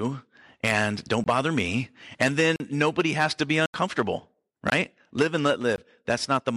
and don't bother me. And then nobody has to be uncomfortable right? Live and let live. That's not the